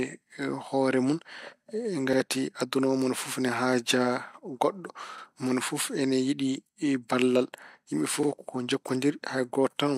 hoore mun ngati aduna o mone fof ene haaja goɗɗo, mone fof ene yiɗi ballal. Yimɓe ko ko njokkondiri, hay gooto tan